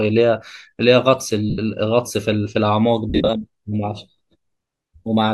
اللي هي اللي هي غطس ال- الغطس في ال- في الأعماق دي بقى ومع ومع